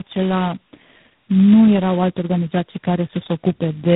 acela nu erau alte organizații care să se ocupe